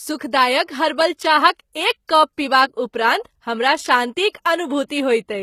सुखदायक हर्बल चाहक एक कप पीबाक उपरान्त हमरा शान्तिक अनुभूति होएत